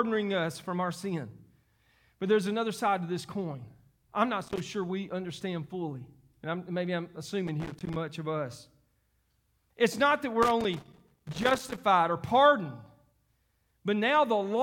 pardoning us from our sin. But there's another side to this coin. I'm not so sure we understand fully. And I'm, maybe I'm assuming here too much of us. It's not that we're only justified or pardoned, but now the